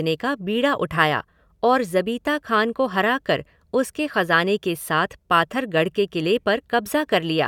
का बीड़ा उठाया और ज़बीता खान को हराकर उसके खजाने के साथ पाथरगढ़ के किले पर कब्जा कर लिया।